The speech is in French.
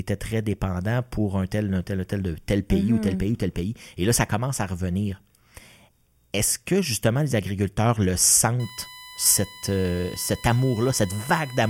était très dépendant pour un tel, un tel, un tel, de tel pays ou tel mhm. pays ou tel pays. Et là, ça commence à revenir. Est-ce que justement les agriculteurs le sentent, cette, euh, cet amour-là, cette vague